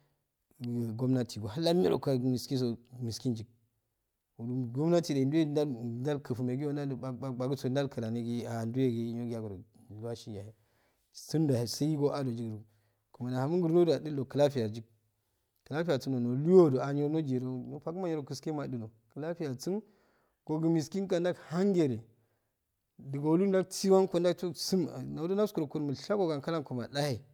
nalunogomnati gohan lamerogoyaye gn miskinso miskinjik uru gumnati joah juwe jai jai kufumigiyo nanjo bagbagbagi suju da iki janigi aa juweginiro jagyagojo ulwashi yahe sunjo uake sai godo jigijo kmeni ahamo grnaju a delu cjafiya jik clafiyasin ju nolayoju niro nojiye jo faguma nirokiske majijc clatiyasun go ginmiskinga jak han go-reju golu jak si wanko jag toksim a nodo nas kuroko milshagoga ankalanko ma jaye